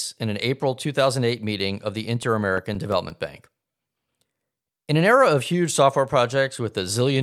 in an April 2008 meeting of the Inter American Development Bank. In an era of huge software projects with a zillion